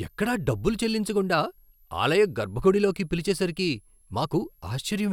ఎక్కడా డబ్బులు చెల్లించకుండా ఆలయ గర్భగుడి లోకి పిలిచేసరికి మాకు ఆశ్చర్యం